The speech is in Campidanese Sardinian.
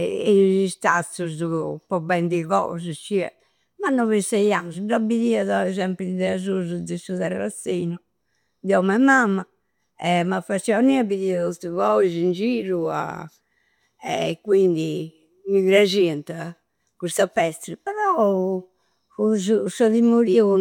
e is stazzusu po, po bendi cosas. Ma no besseiausu, da bidiada sempri de asusu de su terrazinu; deu e mamma e m'affacciaiu innia e bidiu tottu boisi in giru ca. E quindi mi prascianta custa festa. Però prusu sa timmoria